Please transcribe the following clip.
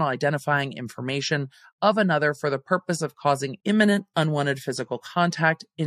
identifying information of another for the purpose of causing imminent unwanted physical contact,